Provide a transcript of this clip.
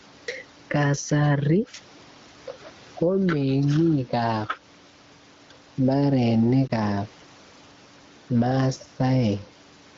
Kasari komengikab mbarenikab masaek